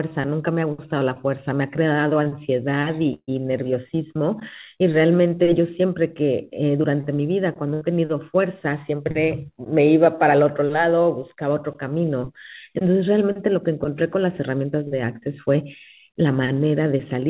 fuerza, nunca me ha gustado la fuerza, me ha creado ansiedad y, nerviosismo y realmente yo siempre que eh, durante mi vida, cuando he tenido fuerza, siempre me iba para el otro lado, buscaba otro camino. Entonces realmente lo que encontré con las herramientas de Access fue la manera de salir